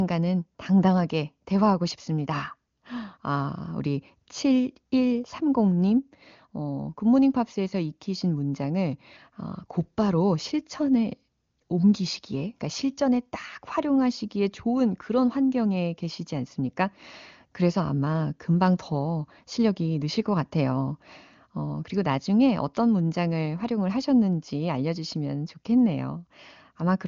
언젠가는 당당하게 대화하고 싶습니다. 아, 우리 7130님, 어, 굿모닝 팝스에서 익히신 문장을 어, 곧바로 실천에 옮기시기에, 그러니까 실전에 딱 활용하시기에 좋은 그런 환경에 계시지 않습니까? 그래서 아마 금방 더 실력이 느실 것 같아요. 어, 그리고 나중에 어떤 문장을 활용을 하셨는지 알려주시면 좋겠네요. 아마